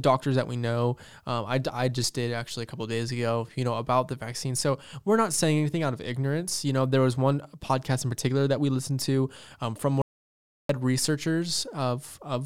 doctors that we know. Um, I, I just did actually a couple days ago, you know, about the vaccine. So we're not saying anything out of ignorance. You know, there was one podcast in particular that we listened to um, from one head researchers of, of